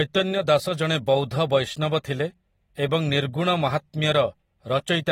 ଚୈତନ୍ୟ ଦାସ ଜଣେ ବୌଦ୍ଧ ବୈଷ୍ଣବ ଥିଲେ ଏବଂ ନିର୍ଗୁଣ ମାହାତ୍ମ୍ୟର ରଚୟିତା